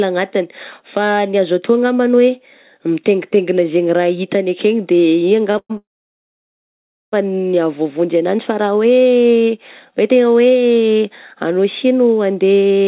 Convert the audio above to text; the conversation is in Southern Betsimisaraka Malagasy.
anatiny fa ny azo atao ngambany hoe mitengitengina zegny raha hitany akeny de ia angamba ny ahavoavonjy ananjy fa raha hoe hoe tegna hoe anao sy no handeha